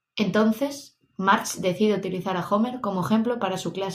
Entonces, Marge decide utilizar a Homer como ejemplo para su clase